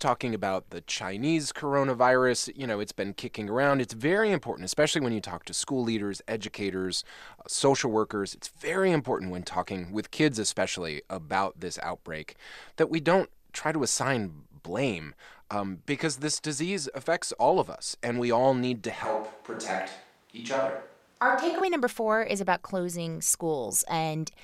talking about the Chinese coronavirus. You know, it's been kicking around. It's very important, especially when you talk to school leaders, educators, uh, social workers. It's very important when talking with kids, especially about this outbreak, that we don't try to assign blame um, because this disease affects all of us, and we all need to help protect each other. Our takeaway number four is about closing schools. And,